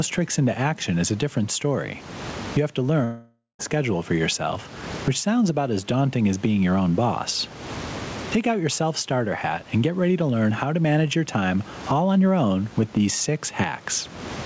those tricks into action is a different story. You have to learn schedule for yourself, which sounds about as daunting as being your own boss. Take out your self starter hat and get ready to learn how to manage your time all on your own with these six hacks.